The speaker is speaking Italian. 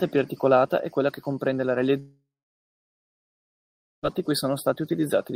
più articolata è quella che comprende la realizzazione infatti qui sono stati utilizzate